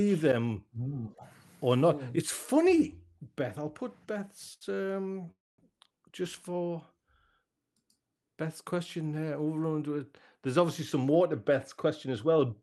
leave them? Ooh or not. Mm. It's funny, Beth. I'll put Beth's um, just for Beth's question there Over to it. There's obviously some more to Beth's question as well,